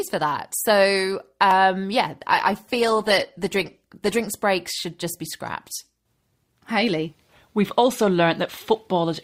for that. So um, yeah, I, I feel that the drink the drinks breaks should just be scrapped. Hayley. We've also learned that footballers